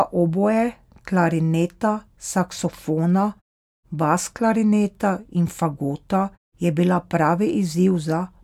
oboe, klarineta, saksofona, basklarineta in fagota je bila pravi izziv za